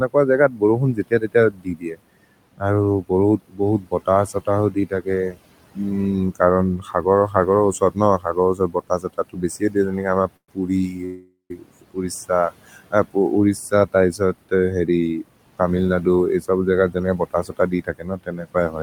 एनक् होअ जगत् बोरोकोन् जेतिअ देते दि दिए। अरो बोहोत् बोतर् सोत होइ दि थगे, करोन् खगर-खगर ओसत् नहि, खगर ओसत् बोतर् सोत तु बेसि ए देजेनिक् अम पुरि, उरिस्स, उरिस्स त इसत् हेरि पमिल् नदु। एसबु जेकर् बोतर् सोत दि थगे नहि, तेनेक् होइ होइ अरो।